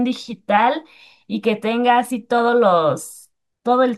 digital y que tenga así todos los, todo el